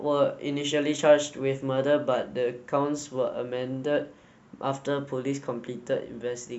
were initially charged with murder but the counts were amended after police completed